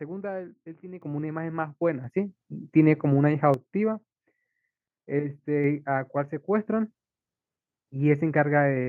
segunda él, él tiene como una imagen más buena, ¿sí? Tiene como una hija adoptiva, este, a cual secuestran y él se encarga